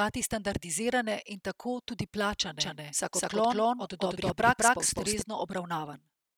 postati standardizirane in tako tudi plačane, vsak odklon od dobrih praks pa ustrezno obravnavan.